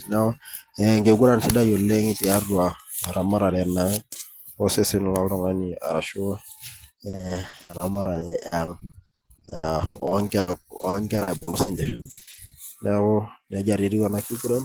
enkiguran sidai oleng tiatua eramatare oltungani ashu eramatare onkera eang ebulu sinche neaku nejia naa etiu